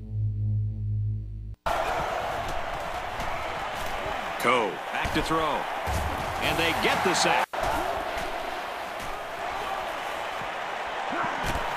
Coe back to throw. And they get the sack.